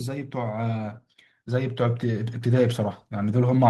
زي بتوع آه، زي بتوع ابت- ابتدائي بصراحه يعني دول هم